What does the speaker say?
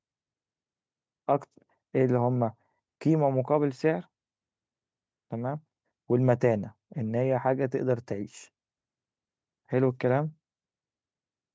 أكتر إيه اللي هما قيمة مقابل سعر تمام والمتانة إن هي حاجة تقدر تعيش حلو الكلام